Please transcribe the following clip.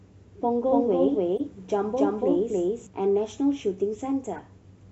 Punggol Way Jambol Place and National Shooting Centre